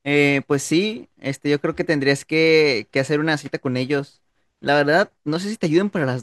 Eh, pues sí, este, yo creo que tendrías que, que hacer una cita con ellos. La verdad, no sé si te ayuden para las